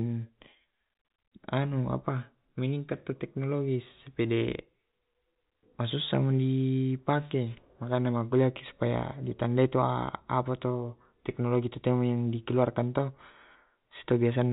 anu apa semakin meningkat tuh teknologi sepede masusah mandi di pake. Makana makkulliaki supaya di tandai tu apa to teknologi to temo dikeluarkan to.